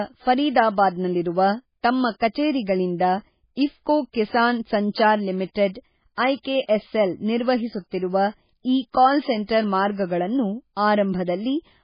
ಫರೀದಾಬಾದ್ನಲ್ಲಿರುವ ತಮ್ಮ ಕಚೇರಿಗಳಿಂದ IFFCO Kisan Sanchar limited IKSL ನಿರ್ವಹಿಸುತ್ತಿರುವ ಈ ಕಾಲ್ ಸೆಂಟರ್ ಮಾರ್ಗಗಳನ್ನು ಆರಂಭದಲ್ಲಿ